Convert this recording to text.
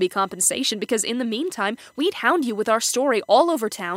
be compensation because in the meantime, we'd hound you with our story all over town,